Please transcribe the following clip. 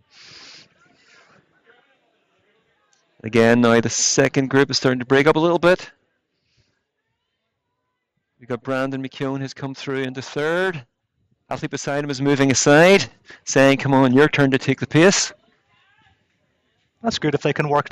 Again, now the second group is starting to break up a little bit. We've got Brandon McKeown has come through into third. Athlete beside him is moving aside, saying, come on, your turn to take the pace that's good if they can work